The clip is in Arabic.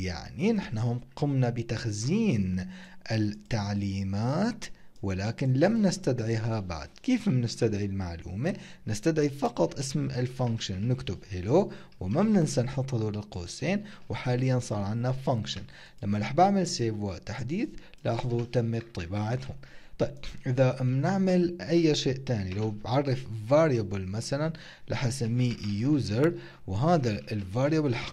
يعني نحن هم قمنا بتخ تخزين التعليمات ولكن لم نستدعيها بعد كيف بنستدعي المعلومة نستدعي فقط اسم الفانكشن نكتب hello وما بننسى نحط هذول القوسين وحاليا صار عندنا function لما رح بعمل سيف وتحديث لاحظوا تمت طباعتهم طيب اذا بنعمل اي شيء تاني لو بعرف variable مثلا رح اسميه user وهذا ال variable